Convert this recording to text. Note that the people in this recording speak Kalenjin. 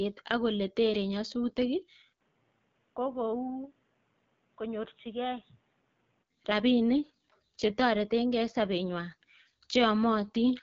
ak oletere nyasutik ii ko kou konyorchikei rabiniki chetoretenkei en sobenywan cheomotin ak